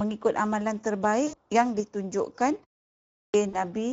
mengikut amalan terbaik yang ditunjukkan oleh Nabi